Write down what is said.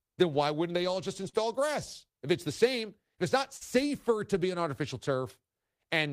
then why wouldn't they all just install grass? If it's the same, if it's not safer to be an artificial turf, and